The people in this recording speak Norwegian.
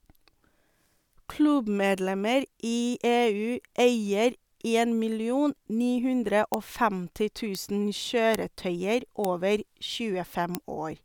Klubbmedlemmer i EU eier 1 950 000 kjøretøyer over 25 år.